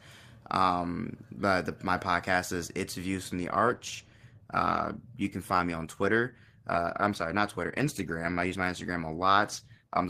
Um, but the, my podcast is It's Views from the Arch. Uh, you can find me on Twitter. Uh, I'm sorry, not Twitter, Instagram. I use my Instagram a lot. Um,